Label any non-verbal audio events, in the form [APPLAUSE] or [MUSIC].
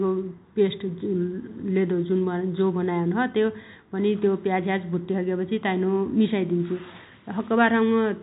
पेस्ट [HESITATION] लेदो जुन_जो बनाया हुनोछ त्यो पनि त्यो प्याजस्याज भुट्टिसक्केपछि ताइनो मिसाइदिन्छु । [NOISE] सक्कबारसम्म